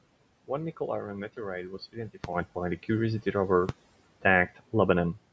One nickel-iron meteorite was identified by the "Curiosity" rover, tagged "Lebanon.